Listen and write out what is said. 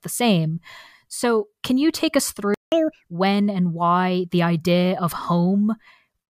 the same. So, can you take us through when and why the idea of home